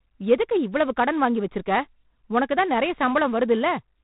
எதுக்கு இவ்வளவு கடன் வாங்கி வச்சிருக்க? உனக்கு தான் நிறைய சம்பளம் வருது இல்ல?